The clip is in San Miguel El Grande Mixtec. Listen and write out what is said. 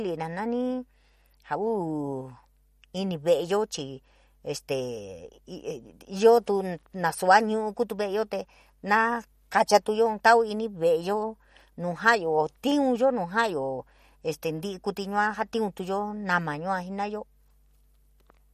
ti’li nanii jauu ini ve’eyo chii este yootu na sua ñu’u kuutu ve’eyo te naa kachautuyo inn tau kuu ini ve’eyo nuu ja’ayo tiunyò nuu ja’ayo este inti’i kuiti yua jatiuntuyo nama yua jinoyo